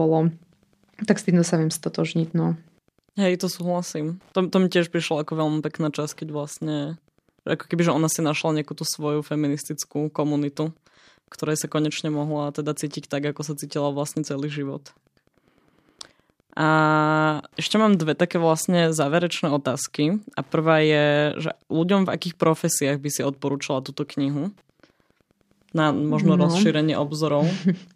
bolo, tak s týmto sa viem stotožniť, no. Hej, to súhlasím. To, to mi tiež prišlo ako veľmi pekná čas, keď vlastne ako keby, že ona si našla nejakú tú svoju feministickú komunitu ktorej sa konečne mohla teda cítiť tak, ako sa cítila vlastne celý život. A ešte mám dve také vlastne záverečné otázky. A prvá je, že ľuďom v akých profesiách by si odporúčala túto knihu? Na možno no. rozšírenie obzorov.